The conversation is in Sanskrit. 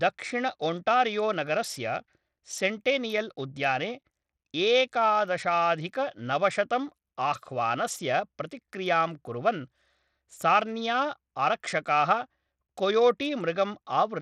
दक्षिणओण्टारियोनगरस्य सेण्टेनियल्उद्याने एकादशाधिकनवशतम् आह्वानस्य प्रतिक्रियां कुर्वन् सार्नियाआरक्षकाः कोयोटीमृगम्